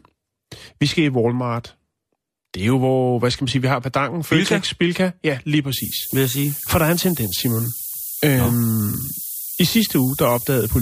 Vi skal i Walmart. Det er jo, hvor, hvad skal man sige, vi har padangen, Føtex, Bilka. Ja, lige præcis. Vil jeg sige. For der er en tendens, Simon. Øhm, I sidste uge, der opdagede